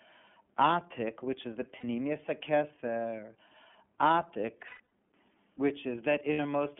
Atik, which is the Pnimia Sakeser, Atik, which is that innermost